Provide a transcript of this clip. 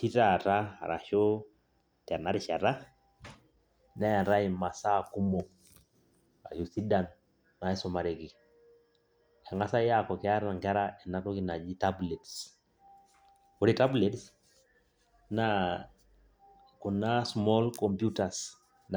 taata arashu tena rishata neetai imasaa kumok ashu sidan naisumareki keng'as aaku keeta nkera ena toki naji tablets, ore tablets naa kuna small computers